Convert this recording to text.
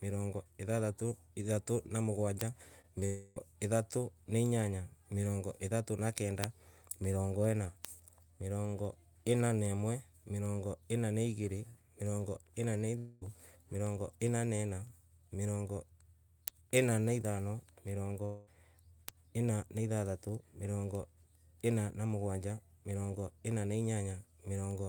mirongo ithatu na mugwanja, ithatu na inyanya, mirongo ithatu na kenda, mirongo ina. Mirongo ina na imwe, mirongo ina na igiri, mirongo ina na mirongo ina na inya, mirongo ina na ithano, mirongo ina na iththatu, mirongo ina na mugwanja, mirongo ina na inyanya, mirongo